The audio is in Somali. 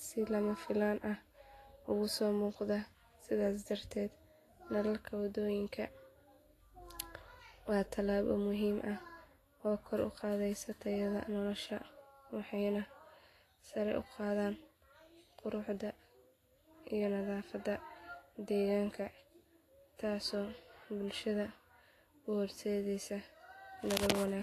si lama filaan ah uga soo muuqda sidaas darteed nalalka waddooyinka waa tallaabo muhiim ah oo kor u qaadaysa tayada nolosha waxayna sare u qaadaan quruxda iyo nadaafadda deegaanka taasoo bulshada u horseedaysa nolol